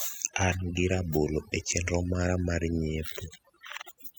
an gi rabolo e chenro mara mar nyiepo